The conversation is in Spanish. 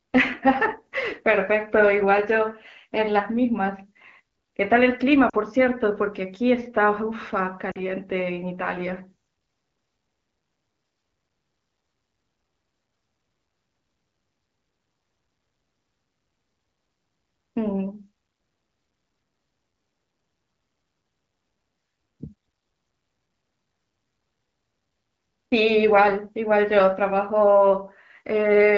Perfecto, igual yo en las mismas. ¿Qué tal el clima, por cierto? Porque aquí está, ufa, caliente en Italia. Mm. Sí, igual, igual yo trabajo eh,